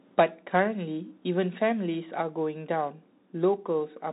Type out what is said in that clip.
but currently even families are going down locals are